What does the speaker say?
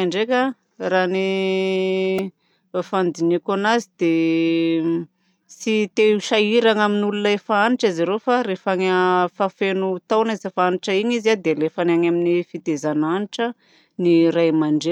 ndraika raha ny fandinihako anazy dia tsy te ho sahirana amin'olona efa antitra zareo fa rehefa feno taona sy efa antitra iny izy dia halefany any amin'ny fitaizana antitra ny ray aman-dreniny